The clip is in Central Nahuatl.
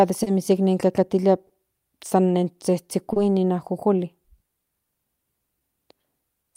se tlatitilia san nen zhekuini in ajojolin